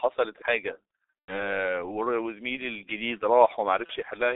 حصلت حاجه آه، ور- وزميلي الجديد راح وما عرفش يحلها